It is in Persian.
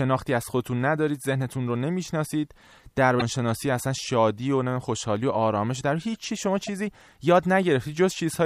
شناختی از خودتون ندارید ذهنتون رو نمیشناسید درباره روانشناسی اصلا شادی و خوشحالی و آرامش در هیچ شما چیزی یاد نگرفتید جز چیزهایی